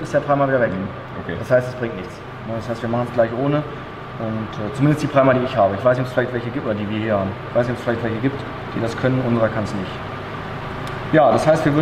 ist der Primer wieder weg. Mhm. Okay. Das heißt, es bringt nichts. Ne, das heißt, wir machen es gleich ohne. Und äh, zumindest die Primer, die ich habe. Ich weiß nicht, ob es vielleicht welche gibt, oder die wir hier haben. Ich weiß nicht, ob es vielleicht welche gibt, die das können. Unserer kann es nicht. Ja, das heißt, wir würden